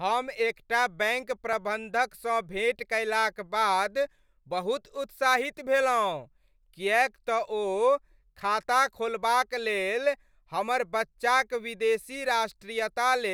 हम एकटा बैंक प्रबन्धकसँ भेँट कयलाक बाद बहुत उत्साहित भेलहुँ किएक तऽ ओ खाता खोलबाक लेल हमर बच्चाक विदेशी राष्ट्रीयता